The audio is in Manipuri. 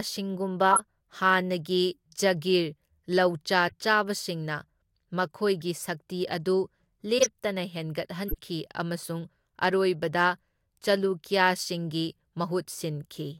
ꯀꯀꯇꯤꯌꯥꯁꯤꯡꯒꯨꯝꯕ ꯍꯥꯟꯅꯒꯤ ꯖꯥꯒꯤꯔ ꯂꯧꯆꯥ ꯆꯥꯕꯁꯤꯡꯅ ꯃꯈꯣꯏꯒꯤ ꯁꯛꯇꯤ ꯑꯗꯨ ꯂꯦꯞꯇꯅ ꯍꯦꯟꯒꯠꯍꯟꯈꯤ ꯑꯃꯁꯨꯡ ꯑꯔꯣꯏꯕꯗ ꯆꯥꯂꯨꯀ꯭ꯌꯁꯤꯡꯒꯤ ꯃꯍꯨꯠ ꯁꯤꯟꯈꯤ꯫